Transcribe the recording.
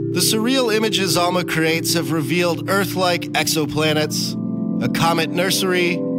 The surreal images Alma creates have revealed Earth like exoplanets, a comet nursery,